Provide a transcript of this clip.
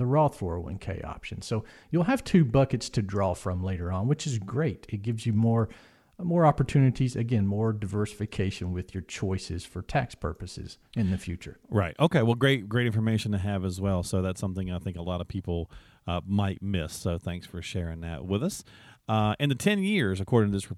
the Roth 401k option. So you'll have two buckets to draw from later on, which is great. It gives you more more opportunities, again, more diversification with your choices for tax purposes in the future. Right. Okay. Well, great, great information to have as well. So that's something I think a lot of people uh, might miss. So thanks for sharing that with us. Uh, in the 10 years, according to this